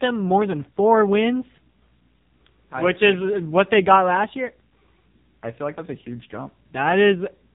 them more than four wins, I which feel, is what they got last year, I feel like that's a huge jump. That is